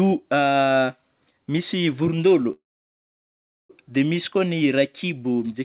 misy vorondolo, dia misy koa ny rakibo